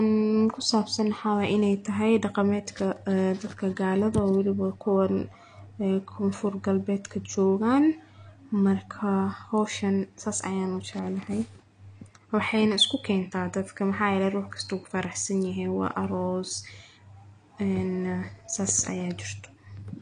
ku saabsan ayaa ah in ay tahay dhaqanka galada oo wali kuwan Galbeedka joogan. Marka hawshan sidaas ayaan u jeclahay, waxayna isku keentaa dadka, waayo ruux walba wuu ku faraxsan yahay — waa aroos, saas ayaa jirto